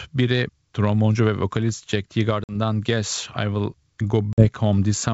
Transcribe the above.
Biri tromboncu ve vokalist Jack Teagarden'dan Guess I Will Go Back Home This